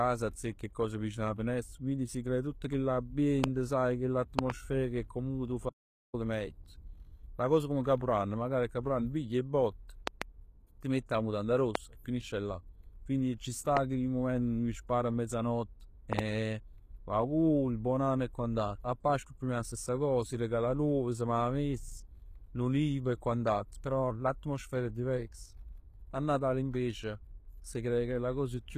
cas, azzecc 'e cos vicin 'a fenest. Quindi si crea tutt chell ambient saje, chell'atmosfera che comunque t' fa poc meglio. 'Na cosa come Capodanno, magari a Capodanno pigl 'e bott, t' miett 'a mutanda ross e finisce là. Quindi ci sta chelli mument addò spar a mezzanott e auguri, buon anno e quant'altro. A Pasqua chiù 'o meno è 'a stessa cosa, 'a regalà l'uovo, s' va 'a messa. L'olive e quant'altro. Però l'atmosfera è divers. A Natale invece s' crea chella cosa